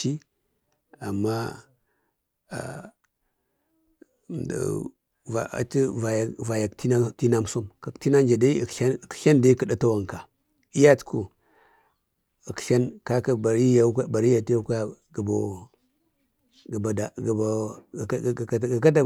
amma achi achi vayak tinamso. Kak tinanja dai əktlan kəɗa tawanka lyatku əktlan kaka barigi ata kwaya gəbo, gəbo-da-gəkatu